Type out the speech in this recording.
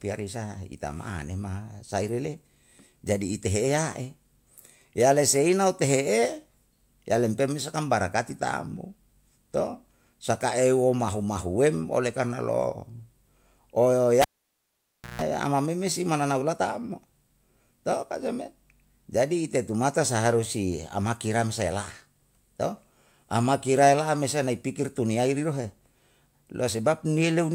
lipiare sa itama'ane ma sai re le? Jadi ite eheya'e. Yale seina utehe'e yalem pemesa kan barakati tammo, saka euwo mahu mahuwem oleh karna lo oyakin amameme si mananulata mo to? Ke semme? Jadi ite tumata seharusi amakiram se'ela to? Ama kira ela'a me sa nai pikir tuniyairu re he, lo sebab ni